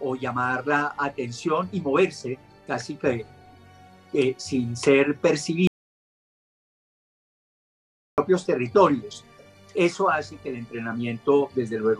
o llamar la atención y moverse casi que sin ser percibidos propios territorios. Eso hace que el entrenamiento, desde luego,